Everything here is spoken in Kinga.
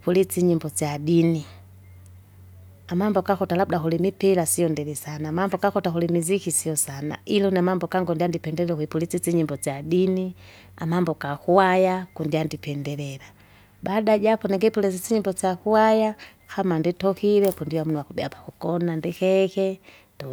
nukupulitsa inyimbo syadini. Amambo kakuta labda kulimipira siondiri sana, amambo gakuta kulimiziki sio sana, ila une amambo gangu ndyandipendelea ukuipulisisa inyimbo syadini amambo gakwaya, kundyandi pendelela. Baada ja apo nangipulisisye inyimbo syakwaya, kama nditokire kundiamunwa akabeaka kukona ndikeke,